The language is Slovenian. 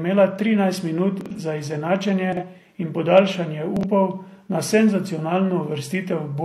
imela trinajst minut za izenačenje in podaljšanje upov na senzacionalno uvrstitev v